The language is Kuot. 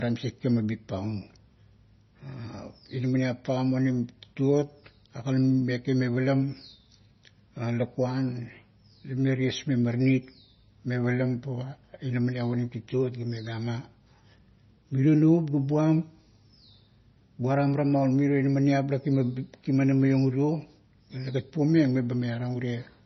misik kimabip pam. inamaniap pam onim tituot, aga laman meke me palam lakuar, la ime tiesmeng maranit me palam pava inaminiap onim tituot ga megama, miro navup ga buam, buaram ara maaun miro inaminiap la kimabip, kimanam maionh uro, ga talegat puomeng meba maiarang ure,